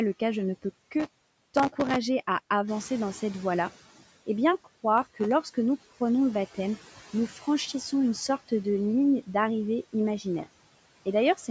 le cas, je ne peux que t'encourager à avancer dans cette voie-là, et eh bien croire que lorsque nous prenons le baptême, nous franchissons une sorte de ligne d'arrivée imaginaire. Et d'ailleurs, c'est